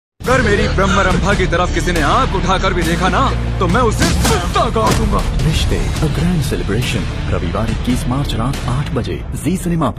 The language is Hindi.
अगर मेरी ब्रह्मरंभा की तरफ किसी ने आंख उठाकर भी देखा ना तो मैं उसे दूंगा रिश्ते ग्रैंड सेलिब्रेशन रविवार 21 मार्च रात 8 बजे जी सिनेमा पर